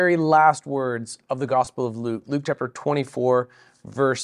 last words of the Gospel of Luke, Luke chapter 24, verse